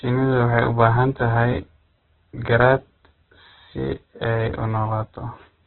Shinnidu waxay u baahan tahay garaad si ay u noolaato.